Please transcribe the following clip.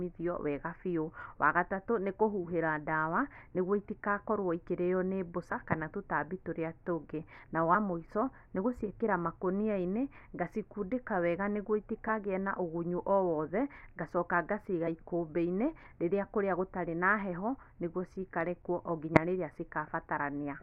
kũmithio wega biũ. Wa gatatũ, nĩkũhuhĩra ndawa, nĩguo itigakorwo ikĩrĩo nĩ mbũca, kana tũtambi tũrĩa tũngĩ, na wamũico, nĩgũciĩkĩra makũnia-inĩ, ngacikundĩka wega nĩguo itikagĩe na ũgunyu owothe, ngacoka ngaciga ikũmbĩ-inĩ, rĩrĩa kũrĩa gũtarĩ na heho, nĩguo cikare kuo onginya rĩrĩa cigabatarania.